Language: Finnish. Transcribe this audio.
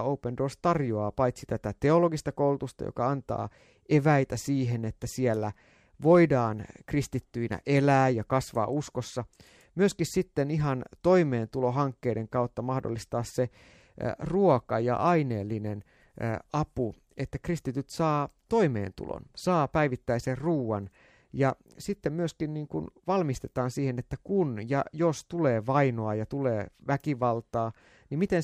Open Doors tarjoaa paitsi tätä teologista koulutusta, joka antaa eväitä siihen, että siellä voidaan kristittyinä elää ja kasvaa uskossa, myöskin sitten ihan toimeentulohankkeiden kautta mahdollistaa se ruoka ja aineellinen apu, että kristityt saa toimeentulon, saa päivittäisen ruuan, ja sitten myöskin niin kuin valmistetaan siihen, että kun ja jos tulee vainoa ja tulee väkivaltaa, niin miten